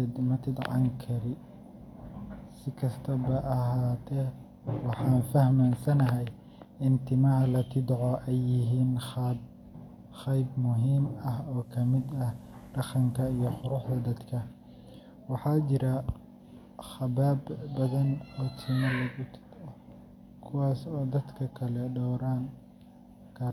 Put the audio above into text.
ma tidcani karo. Si kastaba ha ahaatee, waxaan fahamsanahay in timaha la tidco ay yihiin qayb muhiim ah oo ka mid ah dhaqanka iyo quruxda dadka. Waxaa jira qaabab badan oo timo lagu tidco, kuwaas oo dadka kala dooran